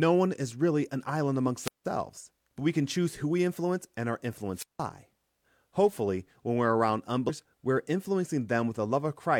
No one is really an island amongst themselves, but we can choose who we influence and are influenced by. Hopefully, when we're around unbelievers, we're influencing them with the love of Christ